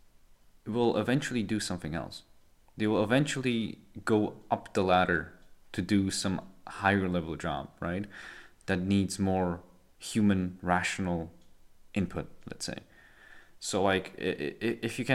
will eventually do something else. They will eventually go up the ladder to do some higher level job, right? That needs more human rational input, let's say. So, like, if you can